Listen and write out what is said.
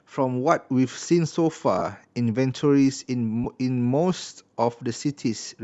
from what we've seen so far inventories in in most of the cities